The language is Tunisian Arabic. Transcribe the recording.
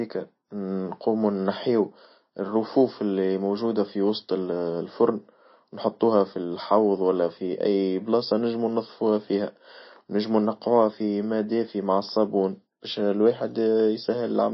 نقومو نحيو الرفوف اللي موجودة في وسط الفرن نحطوها في الحوظ والا في أي بلاصة نجمو ننظفوها فيها نجمو نقعوها في ماء دافي مع الصابون، باش الواحد يسهل